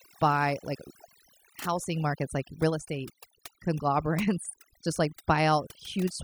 buy like housing markets, like real estate conglomerates, just like buy out huge